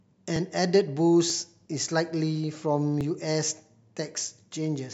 an added boost is likely from U S tax changes